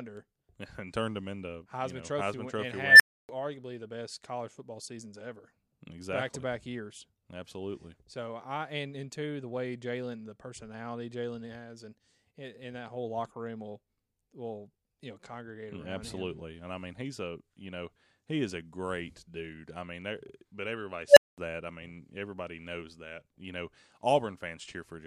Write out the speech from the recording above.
under and turned him into Heisman you know, Trophy, Heisman Trophy and arguably the best college football seasons ever. Exactly. Back to back years. Absolutely. So I and and two the way Jalen the personality Jalen has and in that whole locker room will will you know congregate around absolutely him. and i mean he's a you know he is a great dude i mean there but everybody that i mean everybody knows that you know auburn fans cheer for